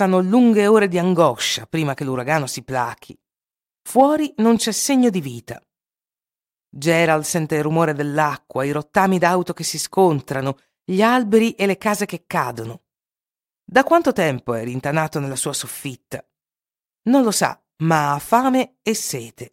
lunghe ore di angoscia prima che l'uragano si plachi. Fuori non c'è segno di vita. Gerald sente il rumore dell'acqua, i rottami d'auto che si scontrano, gli alberi e le case che cadono. Da quanto tempo è rintanato nella sua soffitta? Non lo sa, ma ha fame e sete.